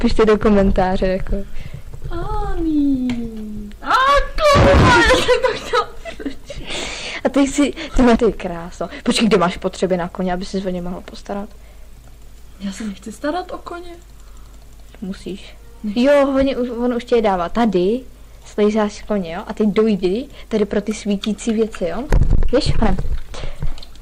napište do komentáře, jako. Ani. A kurva, já jsem to chtěla a ty si, ty máš ty kráso. Počkej, kde máš potřeby na koně, aby si o ně mohl postarat? Já se nechci starat o koně. Musíš. Nechci. Jo, on, on už tě je dává. Tady slejzáš koně, jo? A teď dojdi tady pro ty svítící věci, jo? Víš, pane?